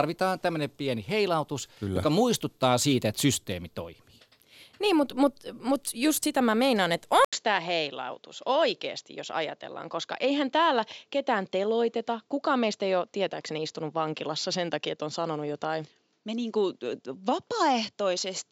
tarvitaan tämmöinen pieni heilautus, Kyllä. joka muistuttaa siitä, että systeemi toimii. Niin, mutta mut, mut just sitä mä meinaan, että onko tämä heilautus oikeasti, jos ajatellaan, koska eihän täällä ketään teloiteta. kuka meistä ei ole tietääkseni istunut vankilassa sen takia, että on sanonut jotain me niin kuin vapaaehtoisesti